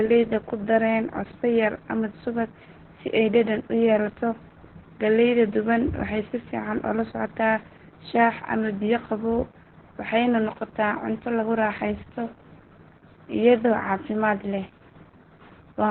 galleyda ku dareen cusbo yar ama subag si ay dhadhan u yeelato. Galleyda duban waxay si fiican ula socotaa shaah ama biyo qabow waxayna noqotaa cunto lagu raaxeysto iyadoo caafimaad leh. Waa